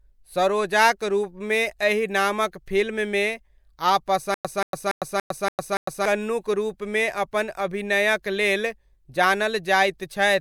सरोजाक रूपमे एहि नामक फिल्ममे आ पसङ्गामे, सोबिकन्नुक रूपमे अपन अभिनयक लेल जानल जाइत छथि।